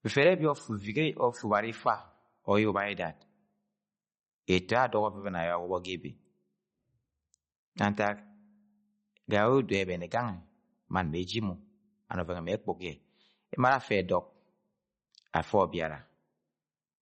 before ẹrẹ ẹbi ofe ubari Ifa ọr yẹ ubaidad eto yẹ adọgọ ọvẹvẹn ayọ awọbọ ga ebe ga ntak gayẹ odo ẹbẹnẹ gangẹ mann me eji mọ and ọvẹn nwe me ekpuk ye; emo ara afe ẹdọg afẹ õbiara